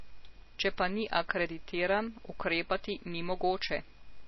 Če pa ni akreditiran, ukrepati ni mogoče.